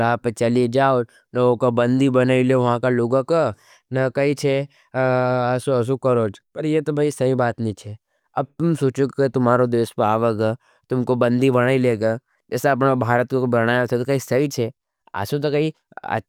ग्रहाब पर चली जाओ, न वो कोई बंदी बने लिए वहाँ का लुगक, न कही छे। असो असो करोज, पर ये तो भाई सही बात नहीं हज। अप में सुचू कि तुम्हारो दुईस पा वग, तुम को बंदी बने लेग, जैसे आपना भारत को को बनाया थो, तो कही सही छे। असो तो कही अच्छी